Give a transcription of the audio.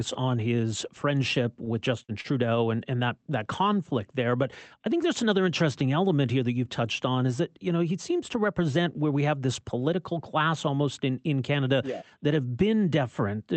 on his friendship with Justin Trudeau and, and that, that conflict there. But I think there's another interesting element here that you've touched on is that, you know, he seems to represent where we have this political class almost in, in Canada yeah. that have been deferent,